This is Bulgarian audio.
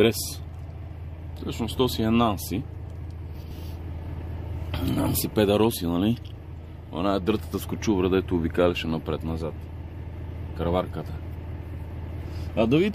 Лудрес. Всъщност то си е Нанси. Нанси Педароси, нали? Она е дъртата с кочубра, дето обикаляше напред-назад. Краварката. А да видите